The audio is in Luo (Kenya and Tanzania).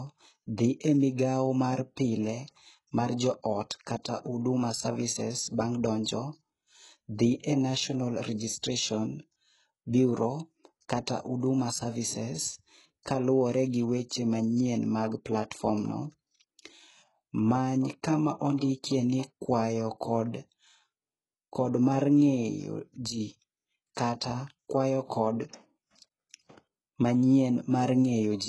dhi e migawo mar pile mar jo ot kata Huduma Services bang' donjo. Dhi e National Registration Bureau kata Huduma Services, kaluwore gi weche manyien mag platform no. Many kama ondikiye ni "Kwayo kod, kod mar ng'eyo ji" kata "Kwayo kod manyien mar ng'eyo